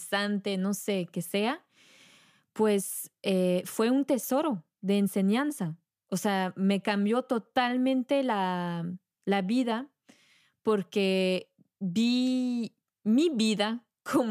traumatizante, no sé, qué sea, pues eh, fue un tesoro de enseñanza o sea, me cambió totalmente la, la vida porque vi mi vida